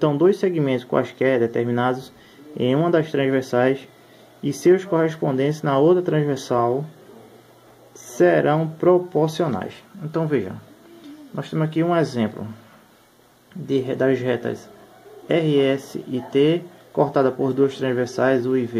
dois segmentos quaisquer determinados em uma das transversais e seus correspondentes na outra transversal serão proporcionais. Então vejam, nós temos aqui um exemplo de, das retas RS e T cortada por duas transversais U e V